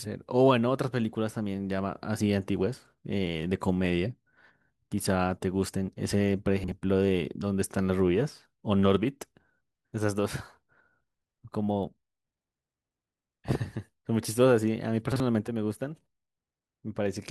ser? O bueno, otras películas también ya ma- así antiguas, eh, de comedia. Quizá te gusten. Ese, por ejemplo, de ¿Dónde están las rubias? O Norbit. Esas dos, como son muy chistosas, sí. A mí personalmente me gustan. Me parece